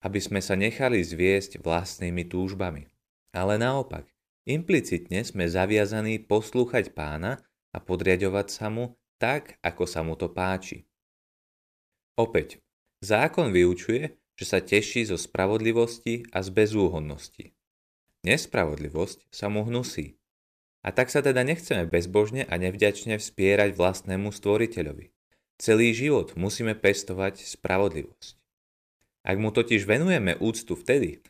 aby sme sa nechali zviesť vlastnými túžbami. Ale naopak, implicitne sme zaviazaní poslúchať pána a podriadovať sa mu tak, ako sa mu to páči. Opäť, zákon vyučuje, že sa teší zo spravodlivosti a z bezúhodnosti. Nespravodlivosť sa mu hnusí. A tak sa teda nechceme bezbožne a nevďačne vspierať vlastnému stvoriteľovi. Celý život musíme pestovať spravodlivosť. Ak mu totiž venujeme úctu vtedy,